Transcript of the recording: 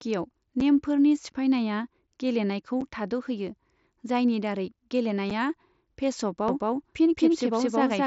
हकीआव, नेमफोरनि सिफायनाया गेलेनायखौ थाद'होयो, जायनि दारै गेलेनाया फेसअफआव फिन खेबसेबाव जागायफिनो।